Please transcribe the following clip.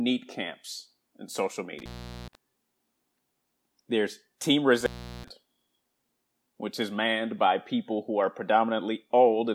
neat camps in social media. There's team resentment, which is manned by people who are predominantly old and